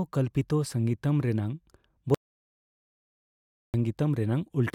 ᱠᱚᱞᱯᱤᱛᱚ ᱥᱚᱝᱜᱤᱛᱚᱢ ᱨᱮᱱᱟᱜ ᱥᱚᱸᱜᱤᱛᱚᱢ ᱨᱮᱱᱟᱜ